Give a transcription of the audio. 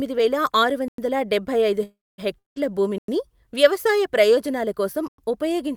ఎనిమిది వేల ఆరు వందల డబ్బై ఐదు హెక్టార్ల భూమిని వ్యవసాయ ప్రయోజనాల కోసం